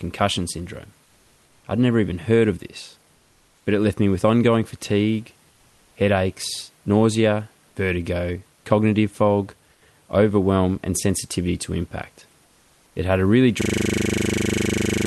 concussion syndrome. I'd never even heard of this, but it left me with ongoing fatigue, headaches, nausea, vertigo, cognitive fog, overwhelm, and sensitivity to impact. It had a really took